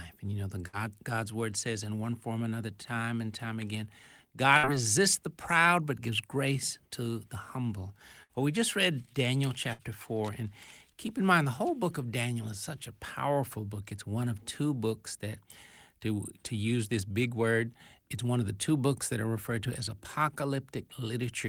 And you know, the God, God's Word says in one form or another, time and time again, God resists the proud but gives grace to the humble. Well, we just read Daniel chapter 4, and keep in mind the whole book of Daniel is such a powerful book. It's one of two books that to to use this big word. It's one of the two books that are referred to as apocalyptic literature